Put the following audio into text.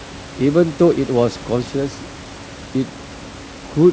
even though it was conscious he couldn't